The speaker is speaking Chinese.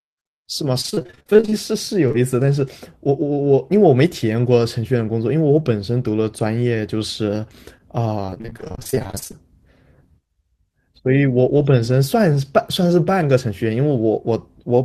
是吗？是分析师是有意思，但是我我我，因为我没体验过程序员的工作，因为我本身读了专业就是啊、呃那个 CS，所以我我本身算是半算是半个程序员，因为我我我